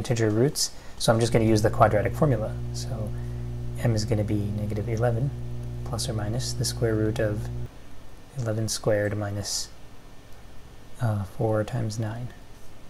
integer roots. So I'm just going to use the quadratic formula. So m is going to be negative 11 plus or minus the square root of 11 squared minus, uh, 4 times 9